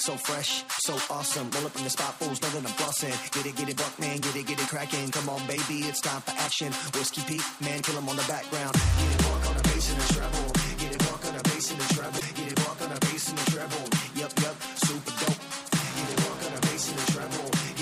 So fresh, so awesome. Roll up in the spot, fools, know that I'm bustin'. Get it, get it, buck man, get it, get it crackin'. Come on, baby, it's time for action. Whiskey Pete, man, kill 'em on the background. Get it, walk on the bass and the treble. Get it, walk on the bass and the treble. Get it, buck on the bass and the treble. Yup, yup, super dope. Get it, walk on the bass and the treble.